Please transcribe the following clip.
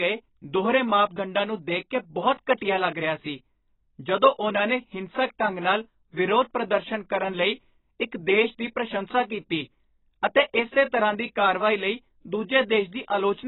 ਗਏ ਦੋਹਰੇ ਮਾਪਦੰਡਾਂ ਨੂੰ ਦੇਖ ਕੇ ਬਹੁਤ ਘਟੀਆ ਲੱਗ ਰਿਹਾ ਸੀ ਜਦੋਂ ਉਨ੍ਹਾਂ ਨੇ ਹਿੰਸਕ ਢੰਗ ਨਾਲ ਵਿਰੋਧ ਪ੍ਰਦਰਸ਼ਨ ਕਰਨ ਲਈ ਇੱਕ ਦੇਸ਼ ਦੀ ਪ੍ਰਸ਼ੰਸਾ ਕੀਤੀ ਅਤੇ ਇਸੇ ਤਰ੍ਹਾਂ ਦੀ ਕਾਰਵਾਈ ਲਈ ਦੂਜੇ ਦੇਸ਼ ਦੀ ਆਲੋਚਨਾ